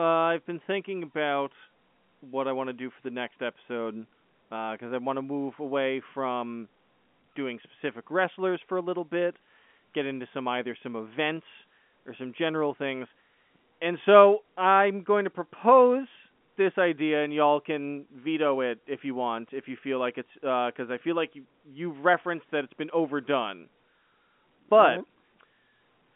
I've been thinking about what I want to do for the next episode because uh, I want to move away from doing specific wrestlers for a little bit, get into some either some events or some general things. And so I'm going to propose this idea, and y'all can veto it if you want, if you feel like it's because uh, I feel like you you've referenced that it's been overdone, but. Mm-hmm.